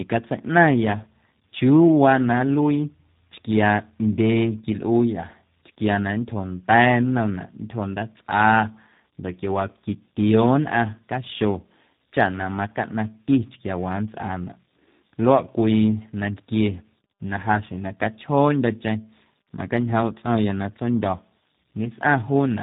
ñecatseiꞌnaⁿya chiuuwaa na nluii chquiaa ꞌndyee quilꞌuuyâ chquiaa na nntyjo nda̱ nnomnaꞌ nntyjo ndaatsꞌa ndoꞌ quiawaa quitioo nnꞌaⁿ caxo chaꞌ na macaꞌnaⁿ chquiaawaa nntsꞌaanaꞌ luaꞌ cwii nantquie na ja xjeⁿ na cachjoondyo̱cheⁿ macañjoomꞌ tsꞌo̱ⁿya na tsondyo̱ ñesꞌaⁿ juunaꞌ